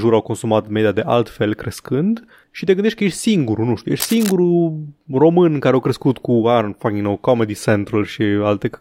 jur au consumat media de alt fel crescând și te gândești că ești singurul, nu știu, ești singurul român care a crescut cu, I don't fucking know, Comedy Central și alte